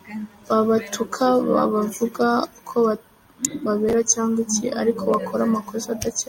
Babatuka babavuga ko babera cyangwa iki… ariko bakora amakosa adakenewe.